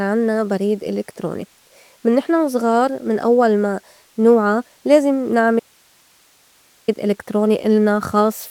عنّا بريد إلكتروني. من نحن وصغار من أوّل ما نوعى لازم نعمل بريد إلكتروني إلنا خاص